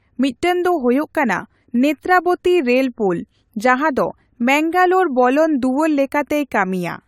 ᱢᱤᱫᱴᱟᱝ ᱫᱚ ᱦᱳᱭᱳᱜ ᱠᱟᱱᱟ ᱱᱮᱛᱛᱨᱟᱵᱚᱛᱤ ᱨᱮᱞᱯᱳᱞ ᱡᱟᱦᱟᱸ ᱫᱚ ᱢᱮᱝᱜᱟᱞᱳᱨ ᱵᱚᱞᱚᱱ ᱫᱩᱣᱟᱹᱨ ᱞᱮᱠᱟᱛᱮᱭ ᱠᱟᱹᱢᱤᱭᱟ ᱾